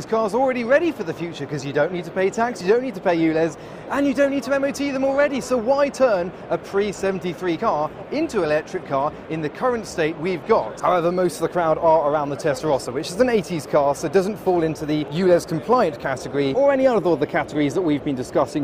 cars are already ready for the future because you don't need to pay tax, you don't need to pay ULEZ, and you don't need to MOT them already. So why turn a pre-73 car into electric car in the current state we've got? However, most of the crowd are around the Testarossa, which is an 80s car, so doesn't fall into the ULEZ compliant category or any other of the categories that we've been discussing